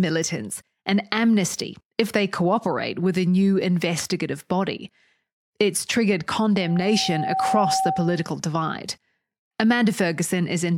militants an amnesty if they cooperate with a new investigative body. It's triggered condemnation across the political divide. Amanda Ferguson is in